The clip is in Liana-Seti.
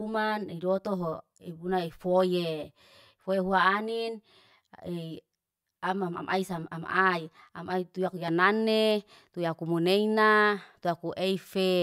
luman, i dotoho ebuna efoiye. Efoiya hua anin, eiy ama am aisa am ai. Am ai tuyak ya nani, tuyak kumeine, tuyak ku eifa.